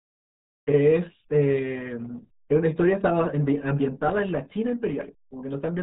Es, eh, es una historia estaba ambi- ambientada en la China imperial, como que no está